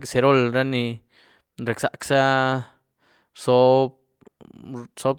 caserol, ra ní rac´zac´za, rzoob, rzoob